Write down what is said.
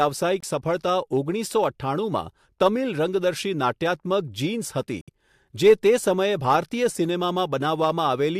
વ્યાવસાયિક સફળતા ઓગણીસસો અઠ્ઠાણુંમાં તમિલ રંગદર્શી નાટ્યાત્મક 'જીન્સ' હતી, જે તે સમયે ભારતીય સિનેમામાં બનાવવામાં આવેલી